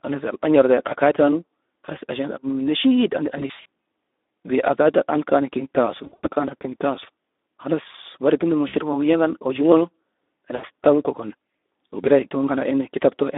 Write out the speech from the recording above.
halas am an̰artanu, akatanu, halas am nechit an andasi, wey akaa taanu alkaanak kin taa sun, alkaanak kin taa sun, halas barigin machurub yaŋan owujunoonu, halas taŋ kokon giray too ŋalaa ene kitap too